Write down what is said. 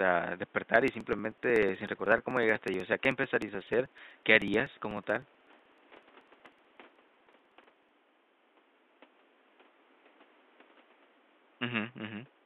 sea, despertar y simplemente sin recordar cómo llegaste ahí. O sea, ¿qué empezarías a hacer? ¿Qué harías como tal? Ujú, ujú.